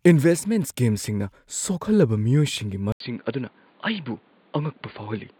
Investment ꯁ꯭ꯀꯤꯝꯁꯤꯡꯅ ꯁꯣꯛꯍꯜꯂꯕ ꯃꯤꯑꯣꯏꯁꯤꯡꯒꯤ ꯃꯁꯤꯡ ꯑꯗꯨꯅ ꯑꯩꯕꯨ ꯑꯉꯛꯄ ꯐꯥꯎꯍꯜꯂꯤ꯫